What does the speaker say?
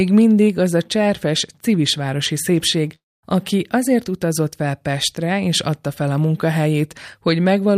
mindig az a cserfes, civisvárosi szépség, aki azért utazott fel Pestre és adta fel a munkahelyét, hogy